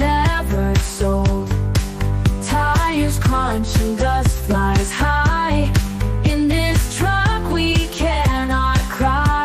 never sold. Tires crunch and dust flies high. In this truck we cannot cry.